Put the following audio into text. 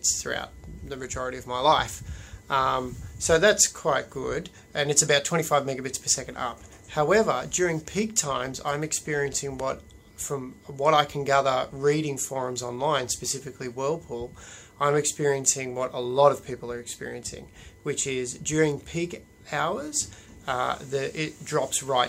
throughout the majority of my life. Um, so that's quite good, and it's about 25 megabits per second up. However, during peak times, I'm experiencing what, from what I can gather reading forums online, specifically Whirlpool, I'm experiencing what a lot of people are experiencing, which is during peak hours, uh, the, it drops right